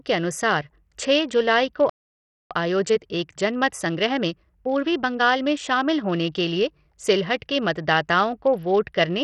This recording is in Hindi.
के अनुसार, छः जुलाई को आयोजित एक जनमत संग्रह में पूर्वी बंगाल में शामिल होने के लिए सिलहट के मतदाताओं को वोट करने